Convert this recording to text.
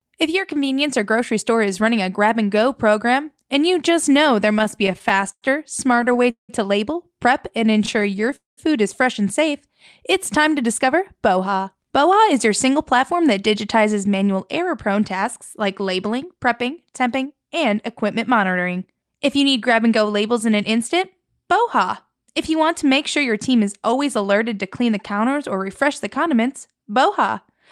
If your convenience or grocery store is running a grab and go program, and you just know there must be a faster, smarter way to label, prep, and ensure your food is fresh and safe, it's time to discover BOHA. BOHA is your single platform that digitizes manual error prone tasks like labeling, prepping, temping, and equipment monitoring. If you need grab and go labels in an instant, BOHA. If you want to make sure your team is always alerted to clean the counters or refresh the condiments, BOHA.